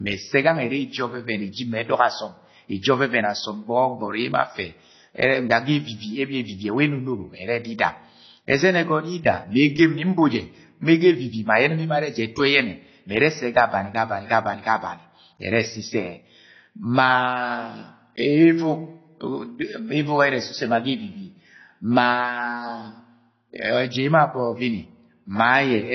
Mẹ ẹsẹ gangẹ ere eji ma ọvẹvẹn, eji ma ẹdọk asọm. Eji ovẹvẹn asọm gbọgbọri yẹ emo afe. Ebi ga evivi, ẹrẹ ẹwa enonobo ẹrẹ ẹdida. Ẹzẹn ẹgọt yida ma egem yẹ nbo jẹ ebi ga evivi emo are, ja ẹtu ẹyẹnẹ, mẹ ẹrẹ ẹse ga abani, ga abani, ga abani, ẹrẹ ẹse issẹ ẹ. Ma evok, evok ẹrẹ esuse ma ga evivi, ma, ma ayẹ, yẹ emo ara abo ọvini, ma ayẹ i